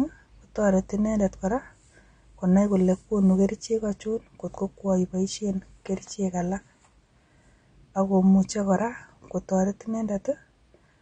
oengii kotoreti inendet koraa konai kole konu kerichek ochon kotko koran iboishen kerichek alak ak komuche koraa kotoret inendet